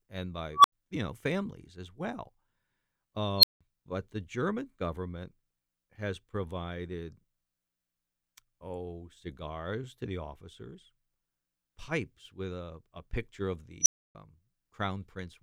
and by you know families as well. Um, but the German government has provided oh cigars to the officers, pipes with a, a picture of the um, Crown Prince